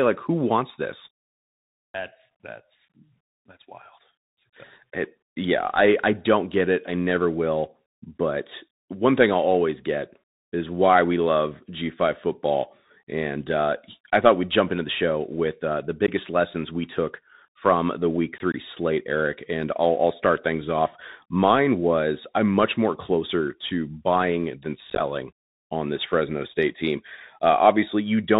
Like who wants this? That's that's that's wild. Success. It, eh, yeah, I I don't get it. I never will, but one thing I'll always get is why we love G5 football. And uh, I thought we'd jump into the show with uh, the biggest lessons we took from the week three slate, Eric. And I'll, I'll start things off. Mine was I'm much more closer to buying than selling on this Fresno State team. Uh, obviously, you don't